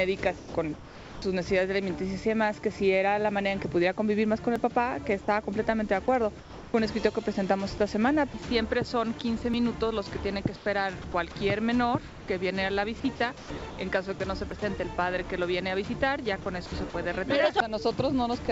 médicas y con sus necesidades alimenticias y demás, que si era la manera en que pudiera convivir más con el papá, que estaba completamente de acuerdo. Fue un escrito que presentamos esta semana. Siempre son 15 minutos los que tiene que esperar cualquier menor que viene a la visita. En caso de que no se presente el padre que lo viene a visitar, ya con eso se puede retirar. A nosotros no nos queda